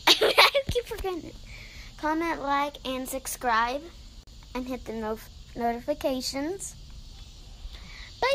I keep forgetting Comment, like, and subscribe. And hit the no notifications. But